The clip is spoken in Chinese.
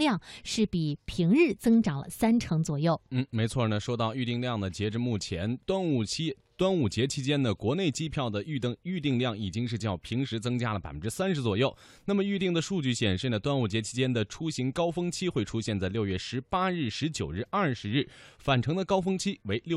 量是比平日增长了三成左右。嗯，没错呢。说到预订量呢，截至目前端午期。端午节期间呢，国内机票的预登预订量已经是较平时增加了百分之三十左右。那么预订的数据显示呢，端午节期间的出行高峰期会出现在六月十八日、十九日、二十日，返程的高峰期为六